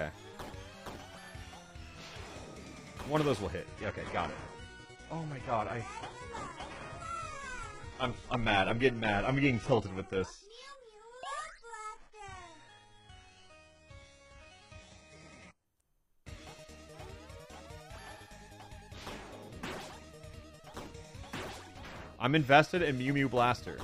One of those will hit. Yeah, okay, got it. Oh my god, I... I'm, I'm mad. I'm getting mad. I'm getting tilted with this. I'm invested in Mew Mew Blaster.